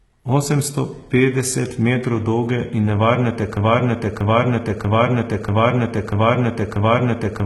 Osemsto petdeset metrov dolge in nevarne tekaške